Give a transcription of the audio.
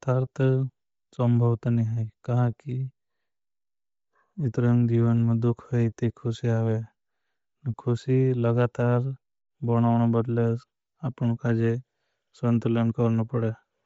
यतारत स्वंभोत नहीं है। कि इतराँ जीवन में दुख होई ते खुशी। आवे खुशी लगातार बनावना बदले। आपनों काजे संतुलन करना पड़े।